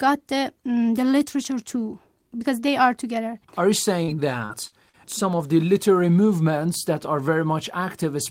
got the, um, the literature too, because they are together. Are you saying that? some of the literary movements that are very much active,